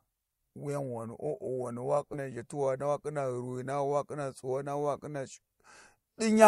wuyanwani o o o wina, wa ƙhina zhatuwani wa ƙhinna ghirwina wa ƙhina tsuwana, wa ƙhina din